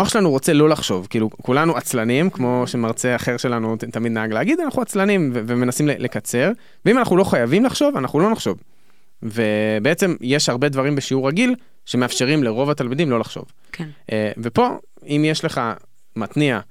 שלנו רוצה לא לחשוב, כאילו כולנו עצלנים, כמו שמרצה אחר שלנו תמיד נהג להגיד, אנחנו עצלנים ומנסים לקצר, ואם אנחנו לא חייבים לחשוב, אנחנו לא נחשוב. ובעצם יש הרבה דברים בשיעור רגיל שמאפשרים לרוב התלמידים לא לחשוב. כן. אה, ופה, אם יש לך מתניע